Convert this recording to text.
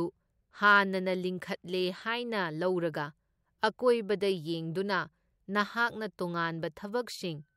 ꯍꯥꯟꯅꯅ ꯂꯤꯡꯈꯠꯂꯦ ꯍꯥꯏꯅ ꯂꯧꯔꯒ, ꯑꯀꯣꯏꯕꯗ ꯌꯦꯡꯗꯨꯅ ꯅꯍꯥꯛꯅ ꯇꯣꯉꯥꯟꯕ ꯊꯕꯛꯁꯤꯡ